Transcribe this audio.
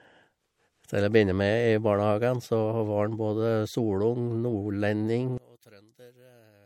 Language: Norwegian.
Til å begynne med i barnehagen så var han både solung, nordlending og trønder